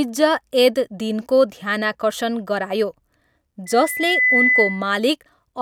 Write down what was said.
मुइज्ज एद दिनको ध्यानाकर्षण गरायो, जसले उनको मालिक